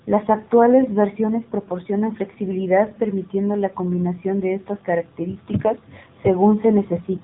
Las actuales versiones proporcionan flexibilidad permitiendo la combinación de estas características según se necesiten.